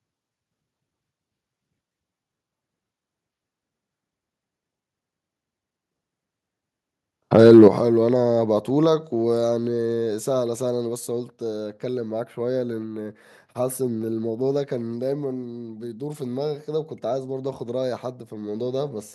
حلو حلو انا بعتهولك ويعني سهله سهله انا بس قلت اتكلم معاك شويه لان حاسس ان الموضوع ده كان دايما بيدور في دماغي كده وكنت عايز برضه اخد راي حد في الموضوع ده بس